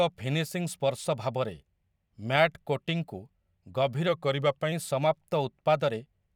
finishing ସ୍ପର୍ଶ ଭାବରେ, matte କୋଟିଂକୁ ଗଭୀର କରିବା ପାଇଁ ସମାପ୍ତ ଉତ୍ପାଦରେ